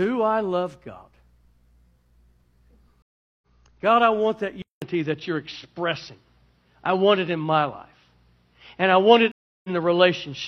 Do I love God? God, I want that unity that you're expressing. I want it in my life. And I want it the relationships